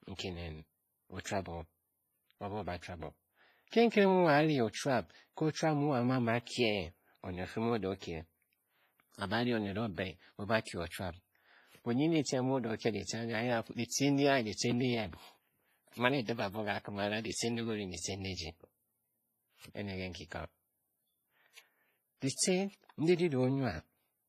nki nen o chuab o, obua o ba chuab o ke nke mu wo a a-rii o chuab ke ochuab me wo a mu a mu-a kiw oned o fii mu o-da o kye a ba-rii oned oo-be o-ba kye ochuab, bunyindyitiem bu bu da o kye ditce andi anyid a fu ditce ndi yen, a man e dib abuo ka kim a ra, ditce ndi dirun ditce ndi jyi, enw nke nki ko. Ditce ndi di da o nwa,